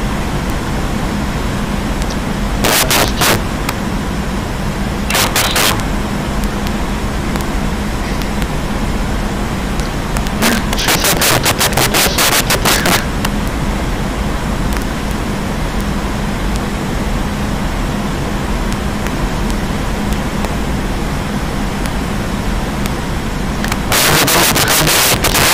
Я отомстил. Все, спасибо. Шестьдесят М-то так неплохие ракеты. А он надо мной проходил, я потянулся